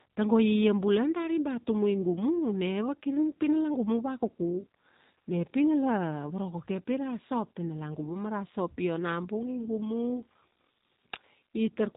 Tago iaiai bula dari ba tumu i gumu, na vakir pi na la gumu vakuku. Na pi nala, voroko ke pira sop. Pi nala gumu mara sop. Io nabung i gumu, itar